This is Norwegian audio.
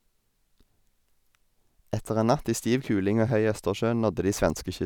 Etter en natt i stiv kuling og høy Østersjø nådde de svenskekysten.